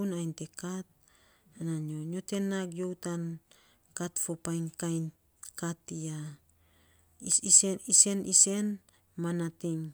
nyi te kat. Nyo te nag you tan kat kat fo painy kat tiyon, is isen, isen ma natiny